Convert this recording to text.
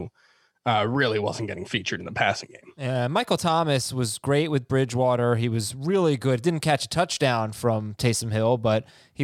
uh, really wasn't getting featured in the passing game. Michael Thomas was great with Bridgewater. He was really good. Didn't catch a touchdown from Taysom Hill, but he